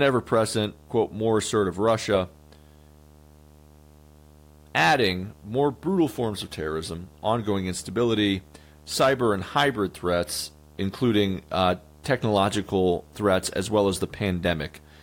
ever present, quote, more assertive Russia, adding more brutal forms of terrorism, ongoing instability, cyber and hybrid threats, including uh, technological threats, as well as the pandemic.